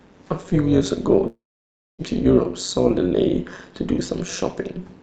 A few years ago to Europe solely to do some shopping